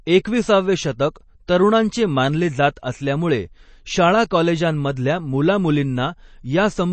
एकवीसावे शतक तरुणांचे मानले जात असल्यामुळे शाळाकॉलेजांमध्ल्या मुलामुलींना